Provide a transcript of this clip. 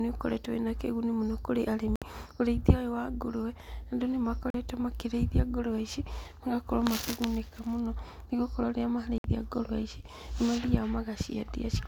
nĩũkoretwo wĩna kĩguni mũno kũrĩ arĩmi. Ũrĩithia ũyũ wa ngũrwe, andũ nĩmakoretwo makĩrĩithia ngũrwe ici, magakorwo makĩgunĩka mũno, nĩgũkorwo rĩrĩa marĩithia ngũrwe ici, nĩmathiaga magaciendia